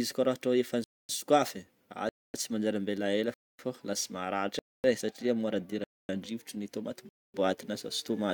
izy ko efa nisokafina a tsy tsara ambela ela fa lasa maratra e, satria mora indiran-drivotra le tômaty boty na saosy tômaty